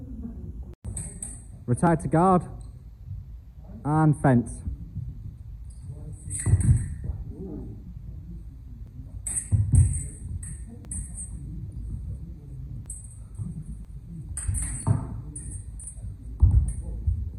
Retire to guard. And fence.